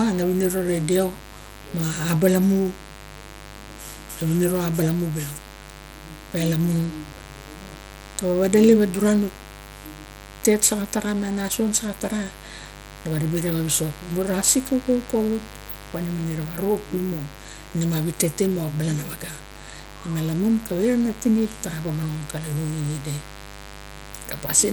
ma na winiro re deo ma abalamu a ra winiro abala mu bilok miang lamun ta ba wadelp silok a tet saxatara ma nasion saxatara tarive rawa wisok mura sip kuxut moxa wa ine moxa rop lumo ine ma wite te moxa balana waga malam kawe re tirip taxa ba monong ka laluonim ide a pasin